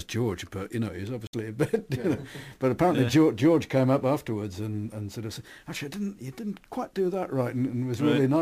George, but you know he's obviously a bit. You know, but apparently yeah. George, George came up afterwards and, and sort of said, actually, I didn't you didn't quite do that right, and, and was right. really